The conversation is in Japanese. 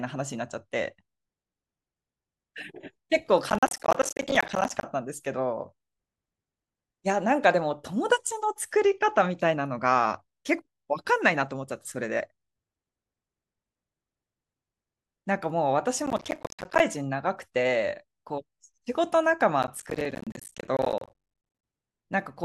な話になっちゃって、結構悲しく、私的には悲しかったんですけど、いや、なんかでも友達の作り方みたいなのが結構わかんないなと思っちゃって、それで。なんかもう私も結構社会人長くて、こう、仕事仲間は作れるんですけど、なんかこ